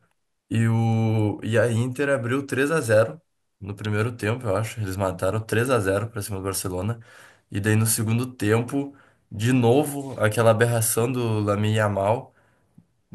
e o e a Inter abriu 3 a zero no primeiro tempo, eu acho, eles mataram 3 a zero para cima do Barcelona. E daí no segundo tempo, de novo, aquela aberração do Lamine Yamal